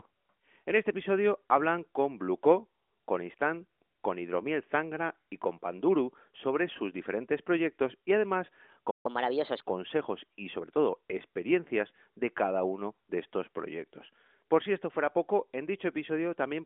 En este episodio hablan con Bluco, con Instant, con Hidromiel Zangra y con Panduru sobre sus diferentes proyectos y además con maravillosos consejos y sobre todo experiencias de cada uno de estos proyectos. Por si esto fuera poco, en dicho episodio también